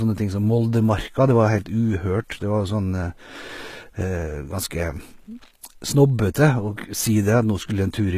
sånne ting som Moldemarka, det var heilt uhørt, det var sånn ganske snobbete å g si det, nå skulle jeg en tur